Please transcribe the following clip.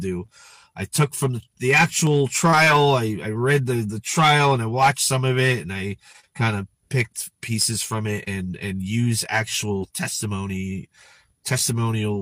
do. I took from the, actual trial. I, I read the, the trial and I watched some of it and I kind of picked pieces from it and and use actual testimony testimonial